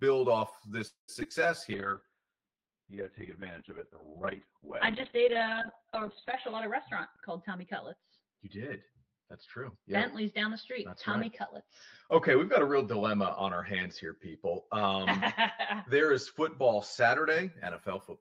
build off this success here, you got to take advantage of it the right way. I just ate a, a special at a restaurant called Tommy Cutlets. You did. That's true. Yeah. Bentley's down the street. That's Tommy right. Cutlets. Okay, we've got a real dilemma on our hands here, people. Um, there is football Saturday, NFL football